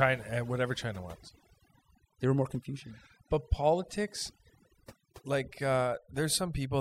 China, eh, whatever China wants. They were more Confucian. But politics, like uh, there's some people